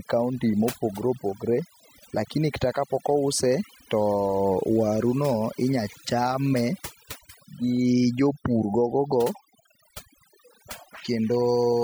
kaunti ma opogore opogore. Lakini kata ka pok ouse to waruno inya chame gi jopur gogo go kendo